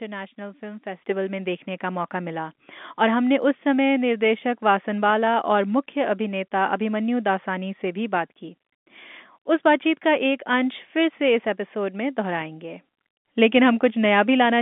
international film Festival में देखने का मौका मिला और हमने उस समय निर्देशक वासनबाला और मुख्य अभिनेता अभिमन्यु दासानी से भी बात की उस बातचीत का एक अंश फिर से इस एपिसोड में दोहराएंगे लेकिन हम कुछ नया भी लाना